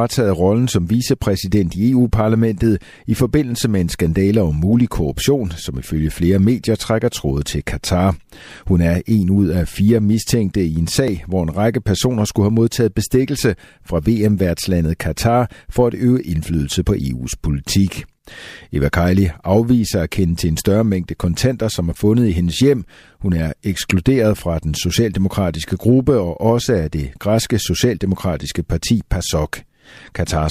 frataget rollen som vicepræsident i EU-parlamentet i forbindelse med en skandale om mulig korruption, som ifølge flere medier trækker tråde til Katar. Hun er en ud af fire mistænkte i en sag, hvor en række personer skulle have modtaget bestikkelse fra VM-værtslandet Katar for at øve indflydelse på EU's politik. Eva Kejli afviser at kende til en større mængde kontanter, som er fundet i hendes hjem. Hun er ekskluderet fra den socialdemokratiske gruppe og også af det græske socialdemokratiske parti PASOK. Katars